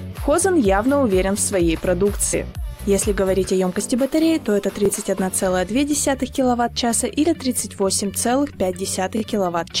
Хозен явно уверен в своей продукции. Если говорить о емкости батареи, то это 31,2 кВт-часа или 38,5 кВт-часа.